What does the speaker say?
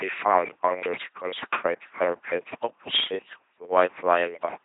be found under the concrete parapet opposite the White Lion pub.